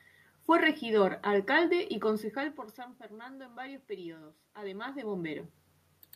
Fue regidor, alcalde y concejal por San Fernando en varios periodos, además de bombero.